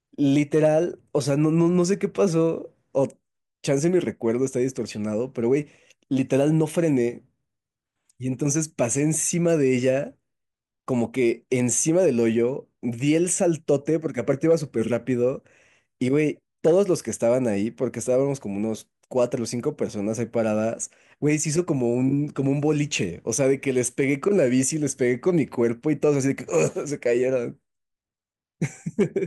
literal, o sea, no, no, no sé qué pasó o chance mi recuerdo está distorsionado, pero güey, literal no frené y entonces pasé encima de ella como que encima del hoyo, di el saltote, porque aparte iba súper rápido, y güey, todos los que estaban ahí, porque estábamos como unos cuatro o cinco personas ahí paradas, güey, se hizo como un, como un boliche, o sea, de que les pegué con la bici, les pegué con mi cuerpo y todos así de que se cayeron.